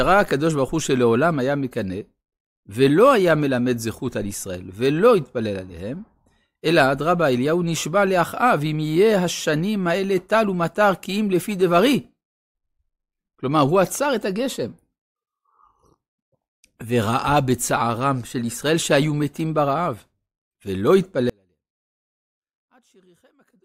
הקדוש ברוך הוא שלעולם היה מקנא, ולא היה מלמד זכות על ישראל, ולא התפלל עליהם, אלא אדרבה, אליהו נשבע לאחאב, אם יהיה השנים האלה טל ומטר, כי אם לפי דברי. כלומר, הוא עצר את הגשם. וראה בצערם של ישראל שהיו מתים ברעב, ולא התפלל הקדוש